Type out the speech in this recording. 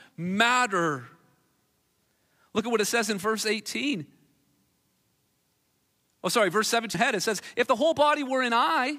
matter. Look at what it says in verse 18. Oh, sorry, verse 17. ahead. It says, If the whole body were an eye,